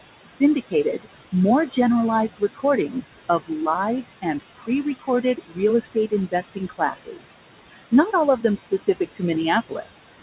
syndicated, more generalized recordings of live and pre recorded real estate investing classes, not all of them specific to Minneapolis.